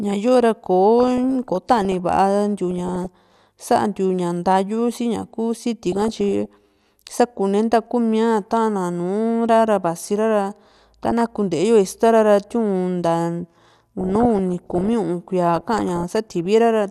ña yoo´ra kotani vantiu ña santiu ña ntayuu sii ñaku siti ka tyi sakune nta kumía ta´na nùù ra´ra vasi ra tana kunteyo istara ra ntaa nùù uni kumi u´un kui´a ka´ña sa tivira ra